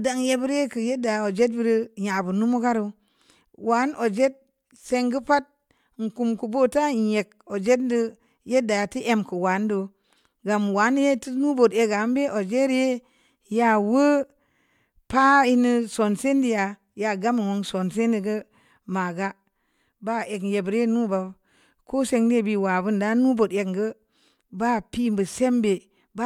dan ye buri kə yedda ō jēd bureu ya'abun nu ma kareu one o jed singə pa'at kun kōo buta nyek ō jendō ye'ddə te' mkōo wandu gam wane' te mubu ōod ə gan bē ō jeri ya'u pa huu sōn sendi'a ya ga munə sonse' ne' gə aga ba ek ye bii ri nubob ko sengi bē wa bun da nuō bōot ngə ba pii ba sēm bē